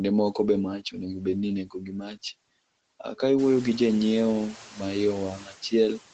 moko be mach be onego gi mach. Kawuoyo gi janyiewo ma iye owang' ,achiel